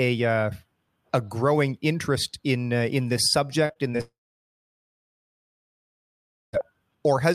a uh, a growing interest in uh, in this subject, in this or has